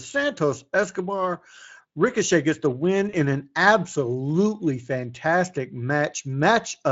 Santos Escobar. Ricochet gets the win in an absolutely fantastic match, match